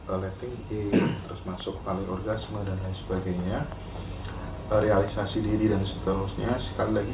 uh, letting di eh, terus masuk kali orgasme dan lain sebagainya, realisasi diri dan seterusnya sekali lagi